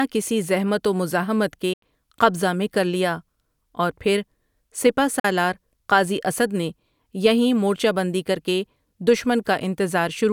کسی زحمت ومزاحمت کے قبضہ میں کرلیا اورپھر سپہ سالار قاضی اسد نے یہیں مورچہ بندی کرکے دشمن کا انتظار شروع